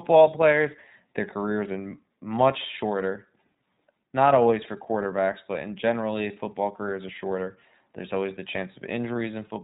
football players, their careers are much shorter. Not always for quarterbacks, but in generally, football careers are shorter. There's always the chance of injuries in